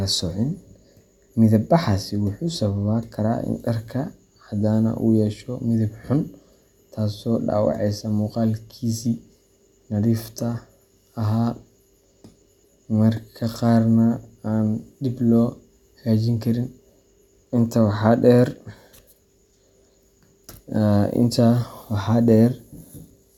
soocin, midab-baxaasi wuxuu sababi karaa in dharkii caddaanaa uu yeesho midab xun, taasoo dhaawaceysa muuqaalkiisii nadiifta ahaa, mararka qaarna aan dib loo hagaajin karin. Intaa waxaa dheer,